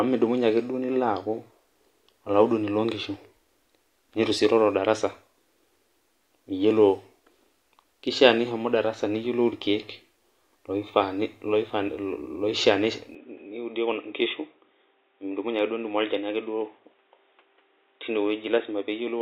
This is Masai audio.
amu midumunye ake duo nilo aaku olaudoni loo nkishu. neitu sii iroro darasa, miyiolo, kishaa nishomo darasa, niyiolou irkeek loifaa, loishaa niudie kuna kish. midumunye ake duo tein wueji, lasima pee iyiolou